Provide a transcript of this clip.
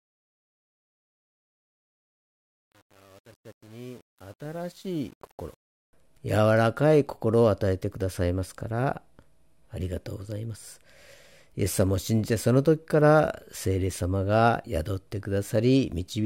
皆をあがめ感謝いたします。あなたは私たちに新しい心、柔らかい心を与えてくださいますから、ありがとうございます。イエス様を信じてその時から聖霊様が宿ってくださり、導